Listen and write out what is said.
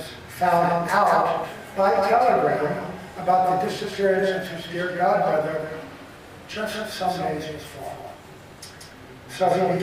found out by telegram about the disappearance of his dear godbrother just some days before. So he